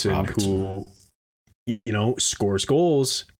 Nick Robertson. who you know scores goals